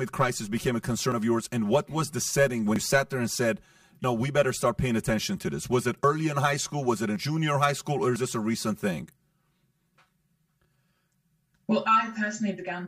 crisis became a concern of yours, and what was the setting when you sat there and said? know, we better start paying attention to this. Was it early in high school? Was it in junior high school? Or is this a recent thing? Well, I personally began